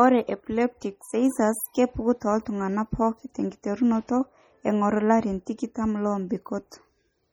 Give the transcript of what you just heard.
ore epileptic seizures kepuku tooltung'anak pooki tenkiterunoto eng'or ilarin tikitam loombikot.